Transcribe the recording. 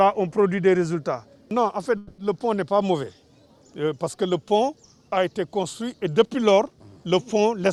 ont produit des résultats. Non, en fait, le pont n'est pas mauvais. Euh, parce que le pont, a été construit et depuis lors, le pont laisse